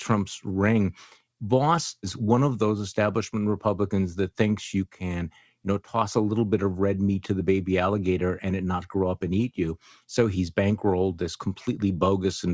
Trump's ring. Vos is one of those establishment Republicans that thinks you can, you know, toss a little bit of red meat to the baby alligator and it not grow up and eat you. So he's bankrolled this completely bogus